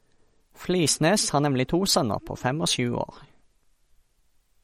Flisnes har nemlig to sønner på fem og sju år.